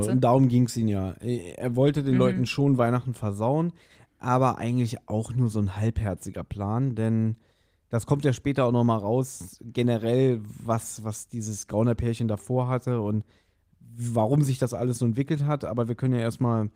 Und darum ging es ihm ja. Er wollte den mhm. Leuten schon Weihnachten versauen, aber eigentlich auch nur so ein halbherziger Plan, denn das kommt ja später auch nochmal raus, generell, was, was dieses Gaunerpärchen davor hatte und warum sich das alles so entwickelt hat. Aber wir können ja erstmal